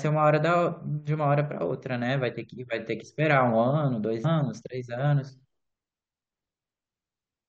ser uma hora da, de uma hora para outra, né? Vai ter que, vai ter que esperar um ano, dois anos, três anos.